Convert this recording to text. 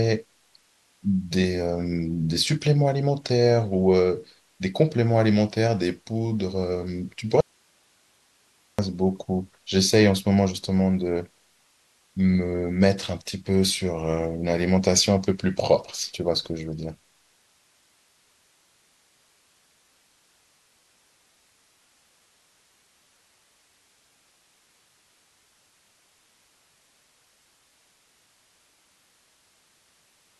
des, euh, des suppléments alimentaires ou euh, des compléments alimentaires, des poudres. euh, tu pourrais beaucoup. J'essaye en ce moment justement de me mettre un petit peu sur euh, une alimentation un peu plus propre, si tu vois ce que je veux dire.